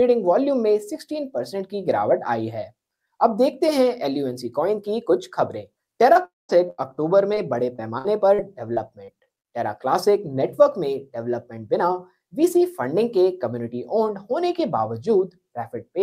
trading volume में 16 percent की गिरावट आई है अब देखते हैं एल कॉइन की कुछ खबरें टेरा क्लासिक अक्टूबर में बड़े पैमाने पर डेवलपमेंट टेरा क्लासिक नेटवर्क में डेवलपमेंट बिना वीसी फंडिंग के कम्युनिटी ओन्ड होने के बावजूद रैपिड